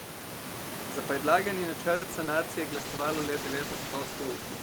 Za predlagani načrt sanacije je glasovalo le devet odstotkov upnikov.